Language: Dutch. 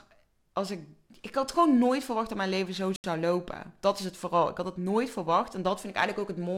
Als ik, ik had gewoon nooit verwacht dat mijn leven zo zou lopen. Dat is het vooral. Ik had het nooit verwacht. En dat vind ik eigenlijk ook het